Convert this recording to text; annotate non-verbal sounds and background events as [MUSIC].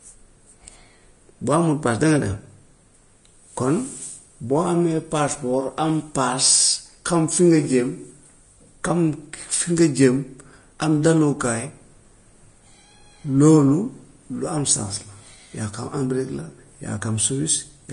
Boo amut paas dinga dem, kon [NOISE] boo amee passport am paas, xam fi nga jëm, kam ki fi nga jëm, am dalukaay [NOISE] loolu lu am sens la. Yaa xam amerique la, yaa kam suisse,